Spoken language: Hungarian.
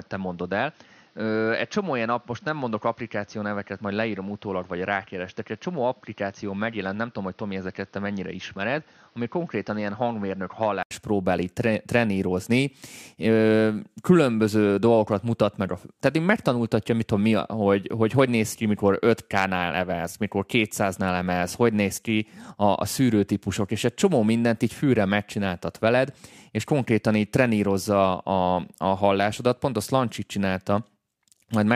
te mondod el egy csomó ilyen app, most nem mondok applikáció neveket, majd leírom utólag, vagy rákerestek, egy csomó applikáció megjelent, nem tudom, hogy Tomi ezeket te mennyire ismered, ami konkrétan ilyen hangmérnök hallás próbál így tre- trenírozni, különböző dolgokat mutat meg. A, tehát én megtanultatja, mit tudom, mi, hogy, hogy hogy néz ki, mikor 5K-nál evelsz, mikor 200-nál emelsz, hogy néz ki a, a szűrőtípusok, és egy csomó mindent így fűre megcsináltat veled, és konkrétan így trenírozza a, a hallásodat. Pont a Slancsi csinálta, majd